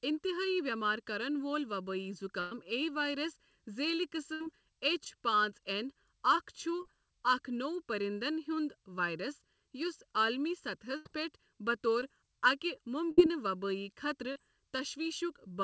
انتہٲئی بیمار كرن وول وبٲیی زكام اے وائرس ذیلی قٕسم ایچ پانٛژ این اکھ چھ اکھ نوٚو پرِندن ہٖند وائرس یُس عالمی سطحَس پٮ۪ٹھ بطور اَکہِ مُمکنہٕ وبٲئی خطرٕ تشویشُک